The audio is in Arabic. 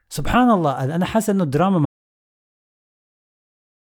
سبحان الله انا حاسس انه الدراما ما